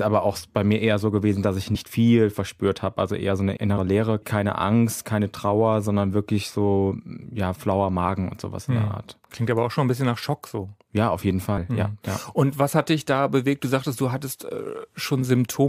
aber auch bei mir eher so gewesen, dass ich nicht viel verspürt habe. Also eher so eine innere Leere, keine Angst, keine Trauer, sondern wirklich so, ja, flauer Magen und sowas in der hm. Art. Klingt aber auch schon ein bisschen nach Schock so. Ja, auf jeden Fall, mhm. ja, ja, Und was hat dich da bewegt? Du sagtest, du hattest äh, schon Symptome.